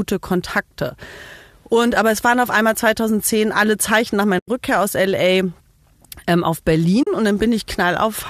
gute Kontakte. Und aber es waren auf einmal 2010 alle Zeichen nach meiner Rückkehr aus LA, ähm, auf Berlin und dann bin ich knallauf